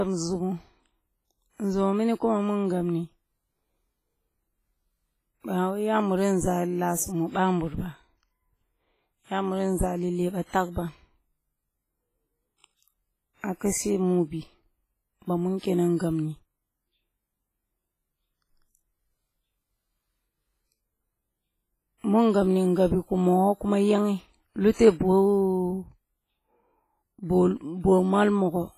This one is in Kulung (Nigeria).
Gab nzumo, nzumo mini kum gamni ba wai ya muri nzali leh ye ya muri nzali leh ye tagban a keseh mubi bamu niceni gabni mun gabni ngabni ku mogoh kum nyeghe luto boh boh mal mogoh